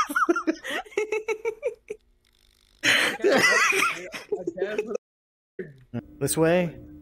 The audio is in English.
this way